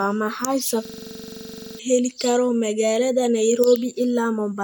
Waa maxay heli karo magaalada nairobi ilaa